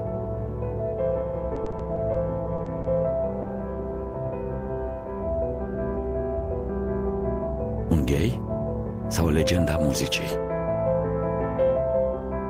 Un gay sau legenda muzicii?